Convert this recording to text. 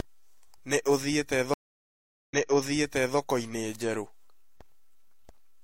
Nĩ ũthiĩte thoko-inĩ njerũ?